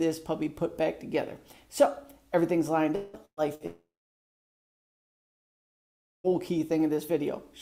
this puppy put back together. So everything's lined Life whole key thing in this video.